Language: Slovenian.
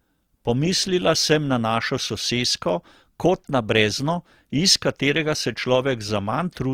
Pomislila sem na našo sosesko kot na brezno, iz katerega se človek zaman